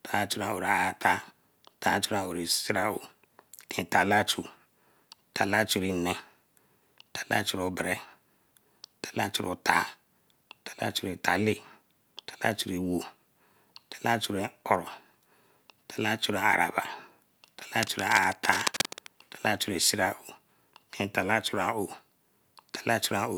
tachu ore atar, tachu ore siraou, tallachu, tallachu nne, talla chu obere, talla chu atar, tallachu siraou, tallachu aowe, talla chu